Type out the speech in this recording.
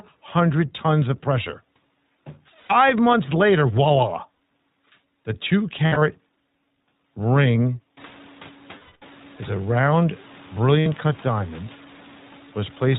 400 tons of pressure. Five months later, voila, the two carat ring is a round, brilliant cut diamond was placed